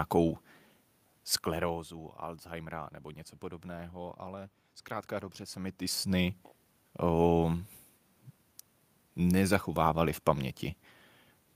nějakou sklerózu, Alzheimera nebo něco podobného, ale zkrátka dobře se mi ty sny o, nezachovávaly v paměti.